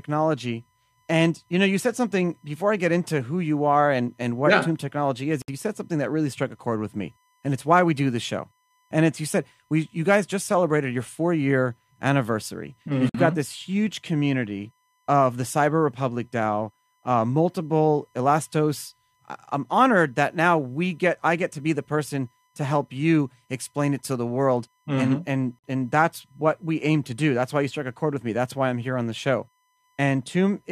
Technology, and you know, you said something before I get into who you are and and what yeah. Tuum Technology is. You said something that really struck a chord with me, and it's why we do the show. And it's you said we you guys just celebrated your four year anniversary. Mm-hmm. You've got mm-hmm. this huge community of the Cyber Republic DAO, uh, multiple Elastos. I'm honored that now we get I get to be the person to help you explain it to the world, mm-hmm. and and and that's what we aim to do. That's why you struck a chord with me. That's why I'm here on the show. And Tuum